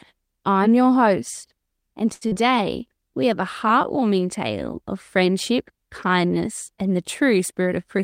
I'm your host, and today we have a heartwarming tale of friendship, kindness, and the true spirit of